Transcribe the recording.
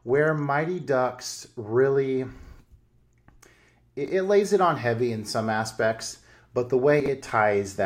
Where Mighty Ducks really it, lays it on heavy in some aspects but the way it ties